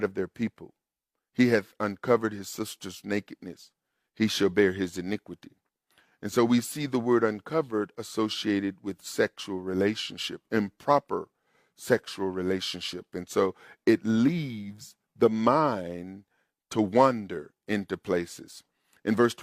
of their people. He hath uncovered his sister's nakedness, he shall bear his iniquity. And so we see the word uncovered associated with sexual relationship, improper sexual relationship. And so it leaves the mind to wander into places. In verse